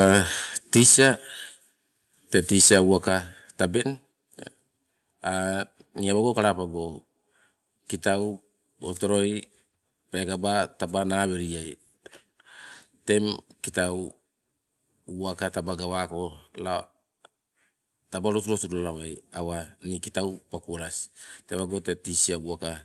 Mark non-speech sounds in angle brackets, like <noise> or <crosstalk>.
uwaka tisia, tee tisia uwaka tabeng <hesitation> nii awago kalapago kitau otoloi peekaba taba naweliai, teng kitau uwaka taba gawako la taba lotulotu lalawai awa ni kitau pakuwalas, tewago tee tisia uwaka